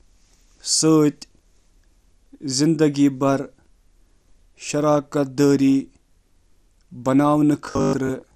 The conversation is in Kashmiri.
سۭتۍ زندگی بھر شراکتہٕ بناونہٕ خٲطرٕ